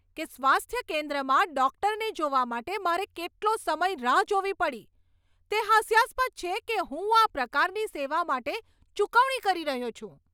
કે સ્વાસ્થ્ય કેન્દ્રમાં ડૉક્ટરને જોવા માટે મારે કેટલો સમય રાહ જોવી પડી! તે હાસ્યાસ્પદ છે કે હું આ પ્રકારની સેવા માટે ચૂકવણી કરી રહ્યો છું.